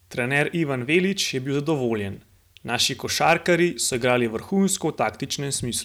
Trener Ivan Velić je bil zadovoljen: "Naši košarkarji so igrali vrhunsko v taktičnem smislu.